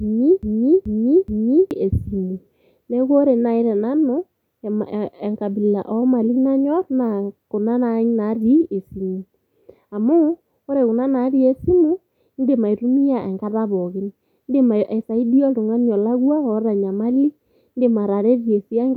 esimu . Niaku ore nai tenanu enkabila omali nayor naa kuna naji natii esimu. Amu ore natii esimu ,indim aitumia enkata pookin, indim aisaidia oltungani olakwa oota enyamali, indim ataretie